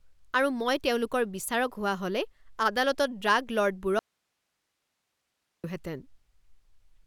আৰু মই তেওঁলোকৰ বিচাৰক হোৱা হ'লে আদালতত ড্ৰাগ ল'ৰ্ডবোৰক দিলোহেঁতেন।